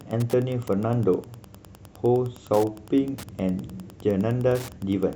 Anthony Fernando Ho Sou Ping and Janadas Devan